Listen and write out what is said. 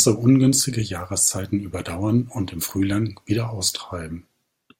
ungünstige Jahreszeiten überdauern und im Frühling wieder austreiben.